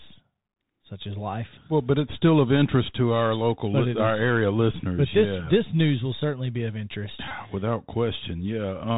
such as life. Well, but it's still of interest to our local, li- our area listeners. But this yeah. this news will certainly be of interest, without question. Yeah.